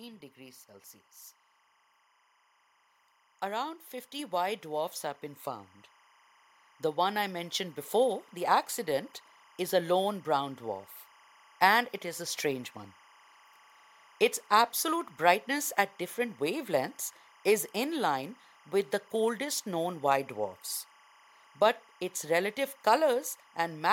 degrees Celsius. Around 50 white dwarfs have been found. The one I mentioned before, the accident, is a lone brown dwarf, and it is a strange one. Its absolute brightness at different wavelengths is in line with the coldest known white dwarfs, but its relative colors and